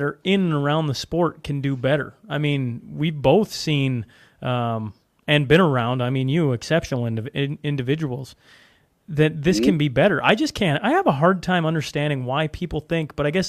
are in and around the sport can do better. I mean, we've both seen um, and been around, I mean, you, exceptional indiv- individuals, that this mm-hmm. can be better. I just can't. I have a hard time understanding why people think, but I guess